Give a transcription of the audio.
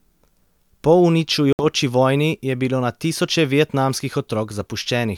Po uničujoči vojni je bilo na tisoče vietnamskih otrok zapuščenih.